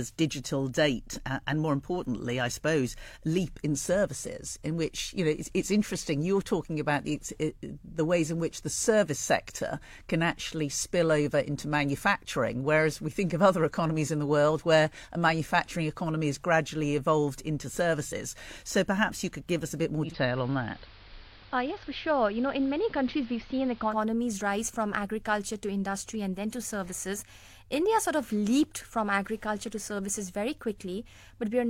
digital date, uh, and more importantly, I suppose, leap in services, in which you know it's, it's interesting. You're talking about the it, uh, the ways in which the service sector can actually spill over into manufacturing, whereas we think of other economies in the world where a manufacturing economy has gradually evolved into services. So perhaps you could give us a bit more detail on that. Uh, yes, for sure. You know, in many countries, we've seen economies rise from agriculture to industry and then to services. India sort of leaped from agriculture to services very quickly, but we are